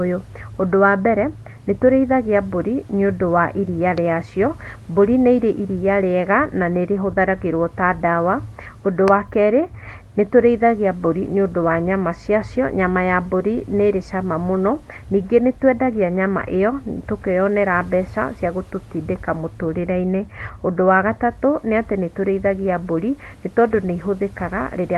Ũndũ wa mbere, nĩtũrĩithagia mbũri nĩũndũ wa iria rĩacio, mbũri nĩ irĩ iria rĩega, na nĩ rĩ hũthagĩrwo ta dawa. Ũndũ wa kerĩ, nĩtũrĩithagia mbũri nĩũndũ wa nyama ciacio, nyama ya mbũri nĩrĩ cama mũno. Ningĩ nĩ twendagia nyama ĩyo, tũkeyonera mbeca, cia gũtũtindĩka mũtũrĩre-inĩ. Ũndũ wa gatatũ, nĩ atĩ nĩtũrĩithagia mbũri nĩ tondũ nĩihũthikaga rĩrĩa